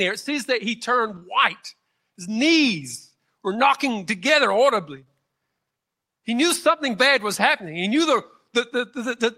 there. It says that he turned white. His knees were knocking together audibly. He knew something bad was happening. He knew the, the, the,